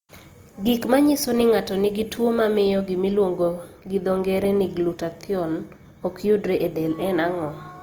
Gik manyiso ni ng'ato nigi tuwo mamio gimiluongo gi dho ng'ere ni glutathione ok yudre e del en ang'o?